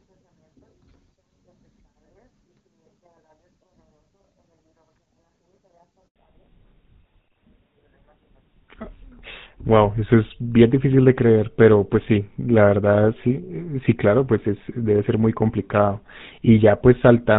Wow, eso es bien difícil de creer, pero pues sí, la verdad sí, eh, sí, claro, pues es, debe ser muy complicado. Y ya pues saltando